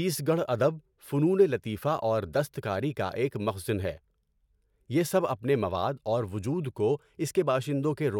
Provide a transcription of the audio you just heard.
گڑھ ادب، فنونِ لطیفہ اور دستکاری کا ایک مخزن ہے، یہ سب اپنے مواد اور وجود کو اس کے باشندوں کے